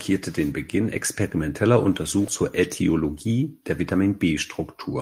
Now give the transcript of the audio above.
markierte den Beginn experimenteller Untersuchungen zur Ätiologie der Vitamin B-Struktur.